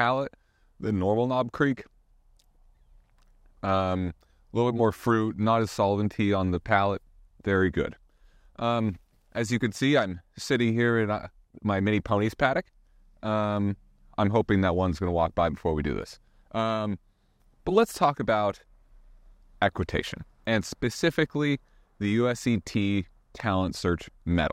palate than normal Knob Creek. Um, a little bit more fruit, not as solventy on the palate. Very good. Um, as you can see, I'm sitting here in uh, my mini ponies paddock. Um, I'm hoping that one's going to walk by before we do this. Um, but let's talk about equitation and specifically the USET. Talent Search Medal.